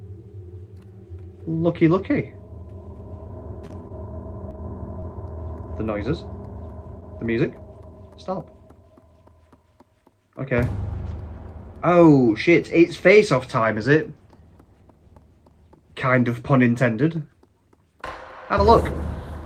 Lucky lucky. noises. The music. Stop. Okay. Oh, shit. It's face-off time, is it? Kind of pun intended. Have a look.